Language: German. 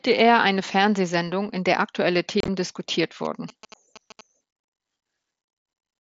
er eine Fernsehsendung, in der aktuelle Themen diskutiert wurden.